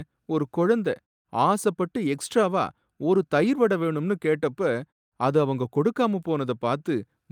ஒரு குழந்தை ஆசப்பட்டு எக்ஸ்ட்ராவா ஒரு தயிர் வட வேணும்னு கேட்டப்ப அது அவங்க கொடுக்காம போனதை பார்த்து